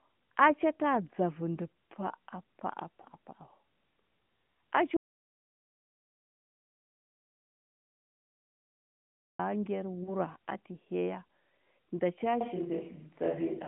a cha taa, dzavɚ ndɚ pa’a pa’a pa’a pa’a wa a cho a gyari wura, ati hyaya, nda cha shili ga shili dzari ya ɗa